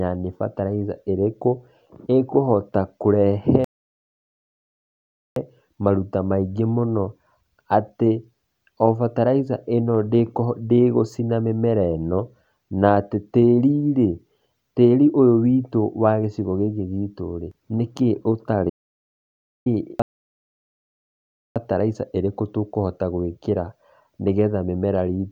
nĩ fertilizer ĩrĩkũ ĩkũhota kũrehe maruta maingĩ mũno, atĩ o fertilizer ĩno ndĩgũcina mĩmera ĩno, na atĩ tĩri rĩ, tĩri ũyũ witũ wa gĩcigo gĩkĩ gitũ rĩ, nĩkĩ ũtarĩ, fertilizer ĩrĩkũ tũkũhota gwĩkĩra, nĩgetha mĩmera